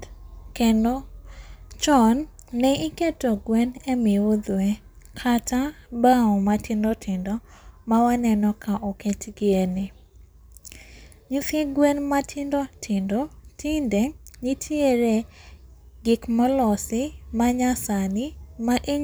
Kendo chon ne iketo gwen e miudhwe kata bao matindo tindo ma waneno ka oketgieni. Nyithi gwen matindo tindo tinde nitiere gik molosi manyasani ma